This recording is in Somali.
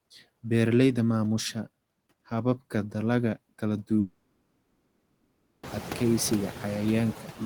Beeralayda maamusha hababka dalagga kala duwan adkeysiga cayayaanka